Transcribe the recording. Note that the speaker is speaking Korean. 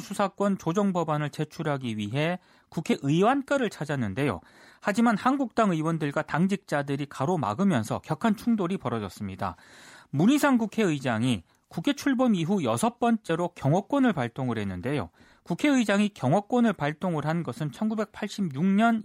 수사권 조정 법안을 제출하기 위해 국회 의원과를 찾았는데요. 하지만 한국당 의원들과 당직자들이 가로막으면서 격한 충돌이 벌어졌습니다. 문희상 국회의장이 국회 출범 이후 여섯 번째로 경호권을 발동을 했는데요. 국회의장이 경호권을 발동을 한 것은 1986년